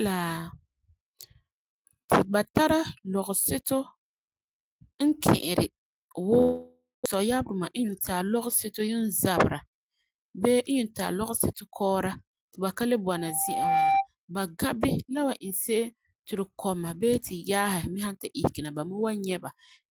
la; ba tara lɔgeseto n ki'iri wuu sɔyaabeduma n yuun tari lɔgeseto yuun zɛbera bee n yuun tari lɔgeseto kɔɔra to ba ka le bɔna zina wa la, ba gã bini la wan iŋɛ se'em ti tu kɔma bee tu yaasi me san ta sige na ba me wan nyɛ ba